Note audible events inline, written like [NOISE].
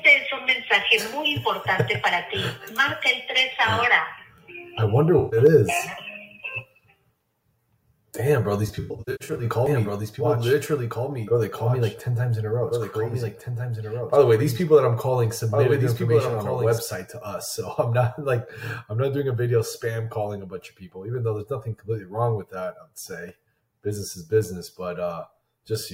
es un mensaje muy importante para ti. Marca el 3 ahora. I wonder it is. Damn, bro, these people literally call me. Watch. Bro, they call me like 10 times in a row. It's crazy. By the way, these people that I'm calling submitted their information on our website to us. So [LAUGHS] I'm not like, I'm not doing a video spam calling a bunch of people, even though there's nothing completely wrong with that, I'd say. Business is business, but uh, just so